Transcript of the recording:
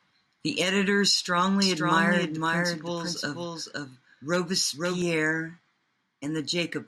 The editors strongly admired the principles of Robespierre and the